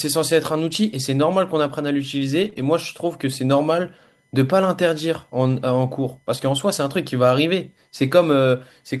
c'est censé être un outil et c'est normal qu'on apprenne à l'utiliser. Et moi, je trouve que c'est normal de pas l'interdire en, en cours. Parce qu'en soi, c'est un truc qui va arriver. C'est comme, euh, c'est